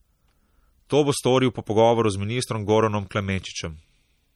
To bo storil po pogovoru z ministrom Goranom Klemenčičem.